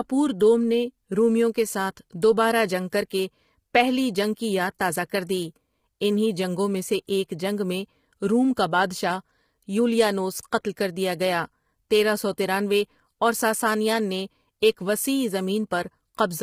شاپوردوم نے رومیوں کے ساتھ دوبارہ جنگ کرکے پہلی جنگ کی یاد تازہ کردی، انہی جنگوں میں سے ایک جنگ میں روم کا بادشاہ یولیانوس قتل کردیا گیا تیرہ سو ترانوے اور ساسانیان نے ایک وسیع زمین پرقبضہ